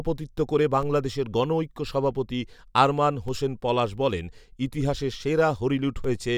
সভাপতিত্ব করে বাংলাদেশ গণঐক্য সভাপতি আরমান হোসেন পলাশ বলেন, ইতিহাসের সেরা হরিলুট হয়েছে